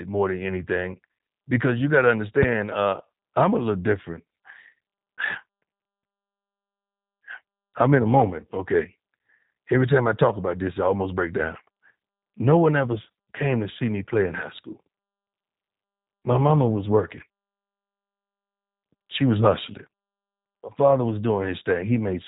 it more than anything, because you got to understand. Uh, I'm a little different. I'm in a moment. Okay. Every time I talk about this, I almost break down. No one ever came to see me play in high school. My mama was working. She was hustling. My father was doing his thing. He made